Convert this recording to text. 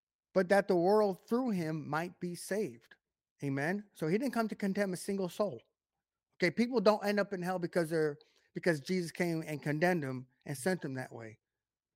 but that the world through him might be saved. Amen. So he didn't come to condemn a single soul. Okay, people don't end up in hell because they're because Jesus came and condemned them and sent them that way.